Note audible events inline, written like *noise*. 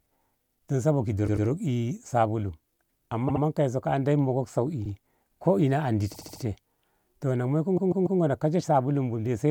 don sabok durok *hesitation* sabulu amma kaiso ka. a ndeyi mokok sauki ko ina andi te toh na ko moiko ngo kaja sabulu bu dai sai